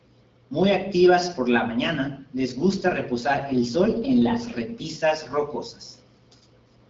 Muy activas por la mañana, les gusta reposar al sol en las repisas rocosas.